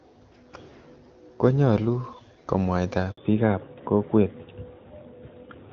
konyalu komwaita bikab kokwet